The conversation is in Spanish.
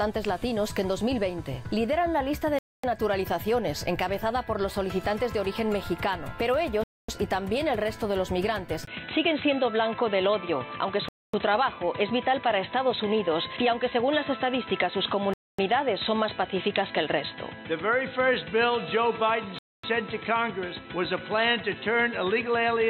votantes latinos que en 2020. Lideran la lista de naturalizaciones, encabezada por los solicitantes de origen mexicano, pero ellos y también el resto de los migrantes siguen siendo blanco del odio, aunque su trabajo es vital para Estados Unidos y aunque según las estadísticas sus comunidades son más pacíficas que el resto. Joe Biden plan